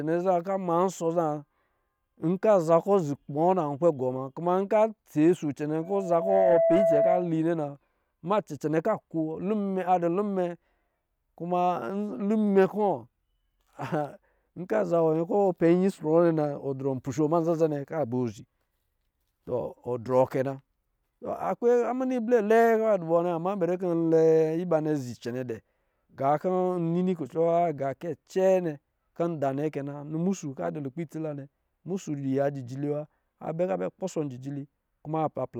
cɛnɛ zaa ka ma nsɔ̄ za nkɔ̄ a za kɔ̄ zi kpɛ na wɔ kpɛ gɔɔ muna kuma nkɔ̄ ga tsee so cɛnɛ kɔ̄ za kɔ̄ ɔ pɛ icɛ nkɔ̄ ali nnɛ na ma cɛcɛ nnɛ ka ko, huva a dɔ̄ lumɛ kuma luma kɔ̄ nkɔ̄ a za wɔ nyɛ kɔ̄ pɛ yi so nnɛ nu dr pishoo man zan-zan nnɛ kɔ̄ a pozhi tɔ odrɔ kɛ na, akwe muna ablɛ lɛɛ ka dubɔ ama bɛri kɔ̄ nnini kucɔ agakɛ cɛɛ nnɛ kɔ̄ nda nɛ kɛna nɔ musu kɔ̄ adɔ̄ lukpɛ itsila nnɛ musu dɔ ya jijili wa a bɛ kɔ̄ a bɔ̄ kpɔsɔ njijili kuma a pla pla